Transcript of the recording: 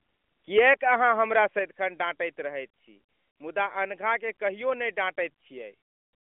किएक अहाँ हमरा सदिखन डाँटैत रहैत छी मुदा अनघाकेँ कहियो नहि डाँटैत छियैक ?